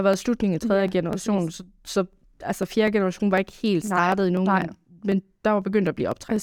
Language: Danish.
været slutningen af tredje ja, generation, så, så altså fjerde generation var ikke helt startet nej, endnu, nej. men der var begyndt at blive optrækket.